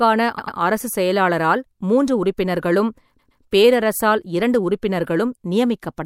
அரசுச் செயலாளரால் மூன்று உறுப்பினர்களும், பேரரசரால் இரண்டு உறுப்பினர்களும் நியமிக்கப்பட